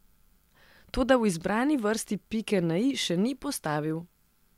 Toda v izbrani vrsti pike na i še ni postavil.